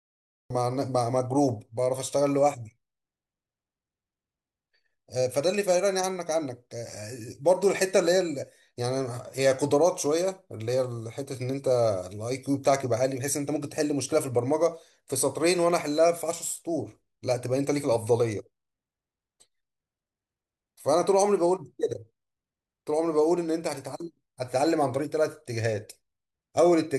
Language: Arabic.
مع, مع, مع جروب بعرف اشتغل لوحدي آه، فده اللي فرقني عنك عنك آه، آه، برضو الحته اللي هي ال- يعني هي قدرات شويه اللي هي حته ان انت الاي كيو بتاعك يبقى عالي بحيث ان انت ممكن تحل مشكله في البرمجه في سطرين وانا احلها في 10 سطور لا تبقى انت ليك الافضليه فانا طول عمري بقول كده طول عمري بقول ان انت هتتعلم هتتعلم عن طريق ثلاث اتجاهات اول